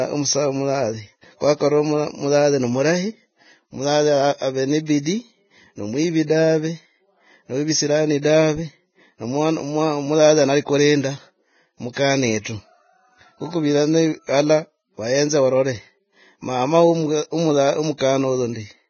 wa kwakarora omusaza nomurahi. musaza ave ne bidii, nomwivi dave. na vevisirani dave. ne musaza nakulinda mkanetu nikuvirana halala ohenze olole mama wa omusa omukana oya ndi,